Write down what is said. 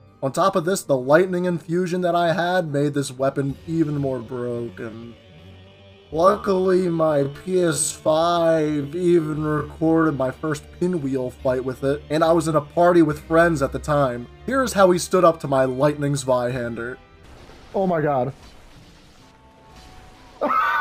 on top of this, the lightning infusion that I had made this weapon even more broken. Luckily, my PS5 even recorded my first pinwheel fight with it, and I was in a party with friends at the time. Here's how he stood up to my Lightning Zweihander. Oh my god.